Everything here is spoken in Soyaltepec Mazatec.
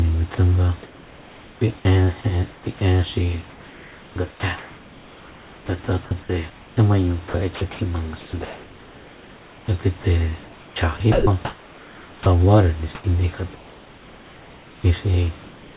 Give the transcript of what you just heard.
tsanga kui en- en kui xi nga tje ngata kjat'e tjemañu kja'echa kjima ngasundée ja kete chjajíma sabáre niskindi kjat'e kuixi